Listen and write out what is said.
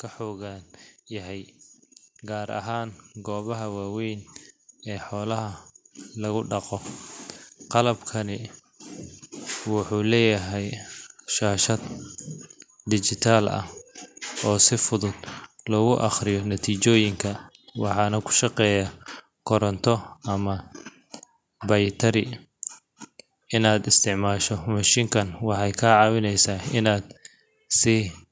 ka xooggan yahay, gaar ahaan goobaha waaweyn ee xoolaha laga dhaqo. Qalabkani wuxuu leeyahay shaashad digital ah oo si fudud loogu akhriyo natiijooyinka, waxaana ku shaqeeya koronto ama baytari. Inaad isticmaasho mashiinkan waxay kaa caawinaysaa inaad si